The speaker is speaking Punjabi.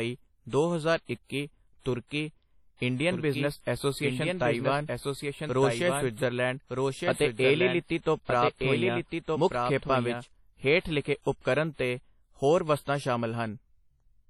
ਦੋ ਹਜ਼ਾਰ ਇੱਕੀ ਤੁਰਕੀ, Indian business association Taiwan, Roche Switzerland ਅਤੇ ਏਲੀਲਿਲੀ ਤੋਂ ਪ੍ਰਾਪਤ ਹੋਈਆਂ ਮੁੱਖ ਖੇਪਾਂ ਵਿੱਚ ਹੇਠ ਲਿਖੇ ਉਪਕਰਨ ਤੇ ਹੋਰ ਵਸਤਾਂ ਸ਼ਾਮਲ ਹਨ।